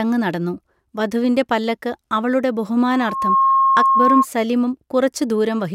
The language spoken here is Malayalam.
നടന്നു, വധുവിൻ്റെ പല്ലക്ക് അവളുടെ ബഹുമാനാർത്ഥം അക്ബറും സലിമും കുറച്ച് ദൂരം